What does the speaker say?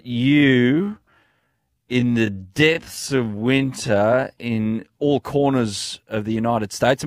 you, in the depths of winter, in all corners of the United States and